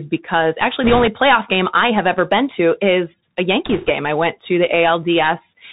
because actually the only playoff game I have ever been to is a Yankees game. I went to the ALDS